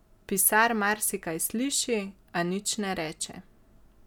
Pisar marsikaj sliši, a nič ne reče.